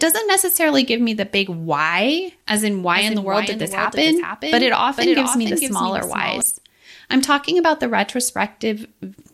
doesn't necessarily give me the big why, as in why in the world did this happen, but it often gives me the smaller whys. I'm talking about the retrospective